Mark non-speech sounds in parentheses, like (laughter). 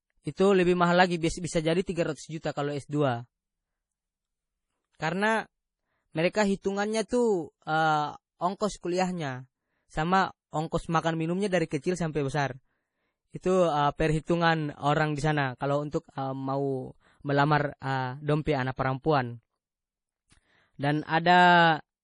itu lebih mahal lagi bis- bisa jadi tiga ratus juta kalo s2 karena mereka hitungannya tu (hesitation) ongkos kuliahnya sama ongkos makan minumnya dari kecil sampe besar itu (hesitation) perhitungan orang di sana kalo untuk (hesitation) mau melamar (hesitation) dong pe ana parampuan dan ada-